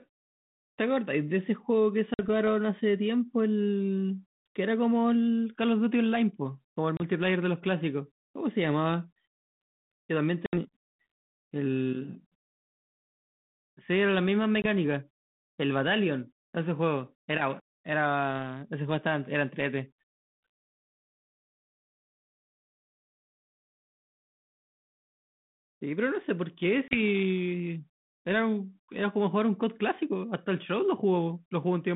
te acuerdas de ese juego que sacaron hace tiempo, el que era como el Call of Duty Online, ¿po? como el multiplayer de los clásicos? ¿Cómo se llamaba? Que también tenía el... Sí, era la misma mecánica. El Battalion, ese juego. Era, era... Ese juego estaba, era entrete. Sí, pero no sé por qué, si era, un- era como jugar un COD clásico, hasta el show lo jugó, lo jugó un